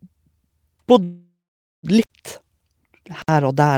Bodd litt her og der